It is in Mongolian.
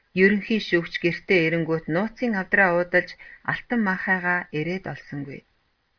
Ерөнхий шүүгч гэртээ ирэнгүүт нууцын авдраа уудалж алтан маахайгаа эрээд олсонгүй.